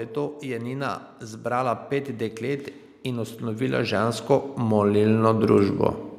leto, je Nina zbrala pet deklet in ustanovila Žensko molilno družbo.